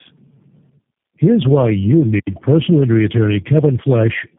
Here's why you need personal injury attorney Kevin Flesh